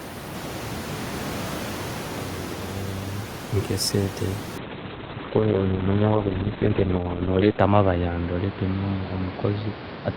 ni waaba oine ki waaba oine nk'eseete of course noomanya waaba oine esente no- nooreetamu abayambi oreetamu omukozi